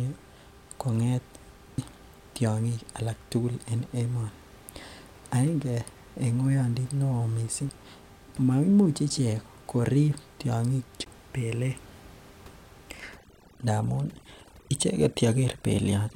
kong'et tiong'ik alak tugul en emoni aenge en ng'oiyondit neoo missing maimuch ichek korib tiong'ik belek ndamun icheket yeker beliot